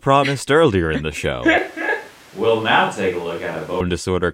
promised earlier in the show, we'll now take a look at a bone disorder